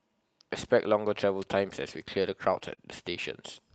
expect longer travel times as we clear the crowds at the stations